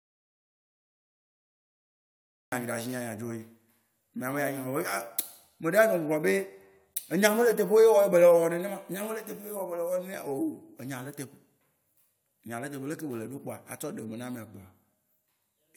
nya, mì ɖa shi nya mìa dzo yi. Ameɖe la nɔ gbɔgblɔ be enya me le eteƒe oo, ye wɔ ye be le wɔwɔ nenema. Enya me le eteƒe oo, ye wɔ ye ye le wɔwɔ nenea. Oo enya le eteƒe. Enya le eteƒe. Ɖeke be le ɖo kpoa, atrɔ ɖe eme ne amea,